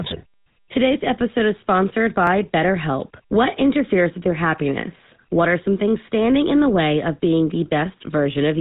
Today's episode is sponsored by BetterHelp. What interferes with your happiness? What are some things standing in the way of being the best version of